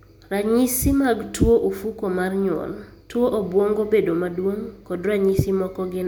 Ranyisi mag tuo ufuko mar nyuol, tuo obwongo bedo maduong' kod ranyisi moko gin